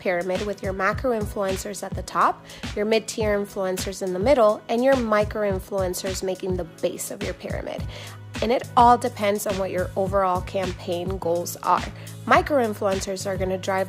pyramid with your macro influencers at the top, your mid-tier influencers in the middle, and your micro influencers making the base of your pyramid and it all depends on what your overall campaign goals are. Micro influencers are going to drive